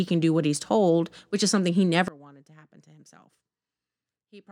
can do what he's told, which is something he never wanted to happen to himself. He